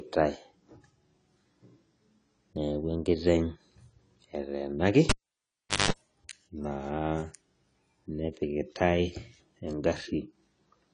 neitai. Neeku enkiteng' eteenaki, naa nepikitai egarri